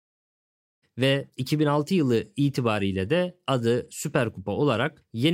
ara verildi ve 2006 yılı itibariyle de adı Süper Kupa olarak